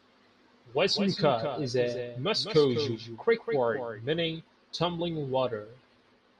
"Wetumka" is a Muscogee Creek word meaning "tumbling water.